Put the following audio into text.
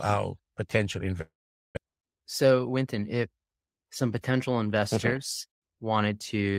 our potential investors. So, Wynton, if some potential investors okay. wanted to